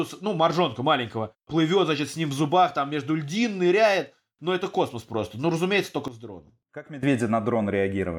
ну, моржонка маленького, плывет, значит, с ним в зубах, там между льдин ныряет. Но это космос просто. Ну, разумеется, только с дроном. Как медведи на дрон реагировали?